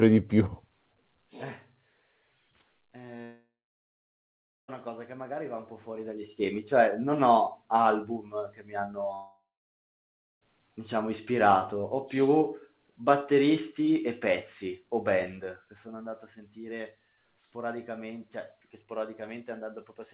di più. Eh, eh, una cosa che magari va un po' fuori dagli schemi, cioè non ho album che mi hanno, diciamo, ispirato, ho più batteristi e pezzi o band che sono andato a sentire sporadicamente, cioè che sporadicamente andando proprio a